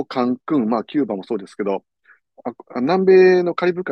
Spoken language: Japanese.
カンクン、まあキューバもそうですけど、あ、南米のカリブ海